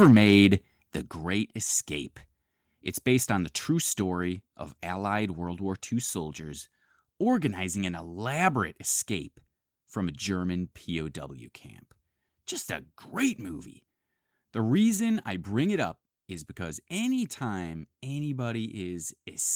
made, The Great Escape. It's based on the true story of Allied World War II soldiers organizing an elaborate escape from a German POW camp. Just a great movie. The reason I bring it up is because anytime anybody is